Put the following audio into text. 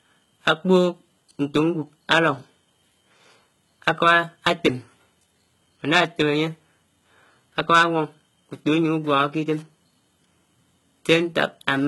ákpòk ntòk ngwub álòng ákámá átèm áná tém ányè ákámà ánwung utuáyén uwòngò k'idèm kè nták